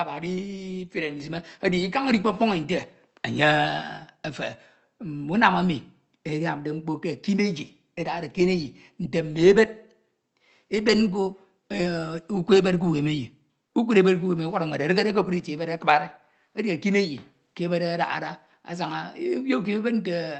aba edifire ndisime, edi oro ikpọkpọn̄ e nte enye efehe. Mme unam enù enamde mkpo ke ekineyi, edade ekaneyi nte mme ebex nko ikoe ebed kd uwemeyi ukud ebed ke uwemeyi, ọrọoro ọnyun̄ ededikne ekekua itie ebed akubade ech ekeneyi ke ebed adahade asan̄a.